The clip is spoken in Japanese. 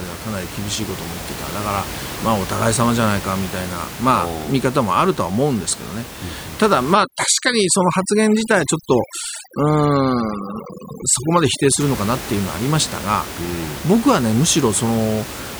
ではかなり厳しいことも言ってた、だから、まあ、お互い様じゃないかみたいな、まあ、見方もあるとは思うんですけどね、ただ、まあ、確かにその発言自体、ちょっと、うん、そこまで否定するのかなっていうのはありましたが、僕はね、むしろその